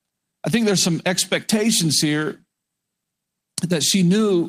I think there's some expectations here that she knew